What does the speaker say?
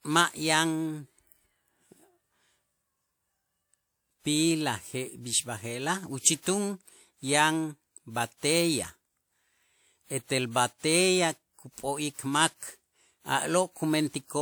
ma' yan pila jeb'ix b'aje'laj, uchitun yan b'ateyaj etel b'ateyaj kup'o'ik mak a'lo' kumentikoo'